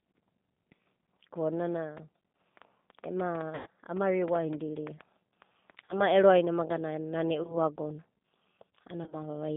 Ko nana, ema, ama riwainia, ama ero aina ama gana nan eu agona. A'ama vavai'a